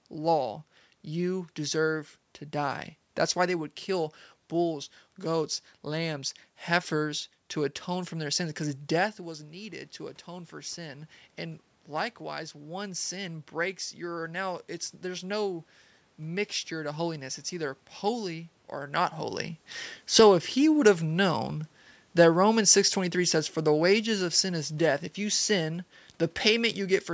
law, you deserve to die. That's why they would kill bulls, goats, lambs, heifers to atone from their sins because death was needed to atone for sin. And likewise, one sin breaks your now it's there's no mixture to holiness. It's either holy or not holy. So if he would have known that Romans 6:23 says for the wages of sin is death. If you sin, the payment you get for